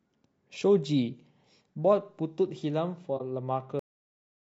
Shoji bought Pulut Hitam for Lamarcus